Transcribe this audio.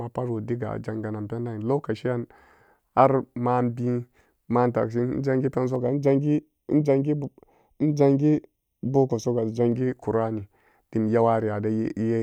pat endiga ajanga nan penden lokaci'an har ma'anbi en ma'an tagshin enjangi pensioga enjongi, enjongi, enjangi boko soga jangi qur'ani dim yeware